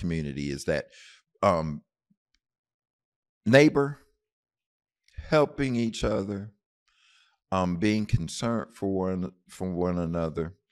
community is that um, neighbor, helping each other, um, being concerned for one, for one another,